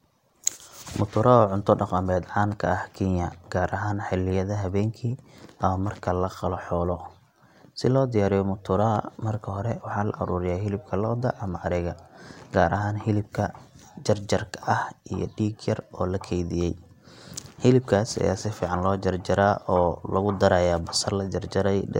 Mutura waa cunto dhaqameed caan ka ah Kenya, gaar ahaan xilliyada habeenkii ama marka la qalo xoolo. Si loo diyaariyo mutura, marka hore waxaa la ururiyaa hilibka lo’da ama ariga, gaar ahaan hilibka jarjarka ah iyo dhiig yar oo la keydiyey. Hilibkaas ayaa si fiican loo jarjaraa oo lagu darayaa basal la jarjaray, dhir